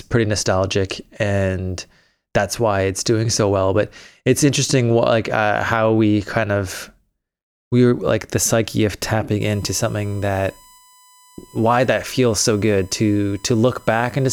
pretty nostalgic, and that's why it's doing so well. But it's interesting, what, like uh, how we kind of we were like the psyche of tapping into something that why that feels so good to to look back into